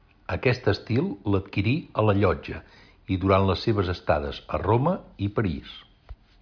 Aquest estil l'adquirí a la Llotja i durant les seves estades a Roma i París.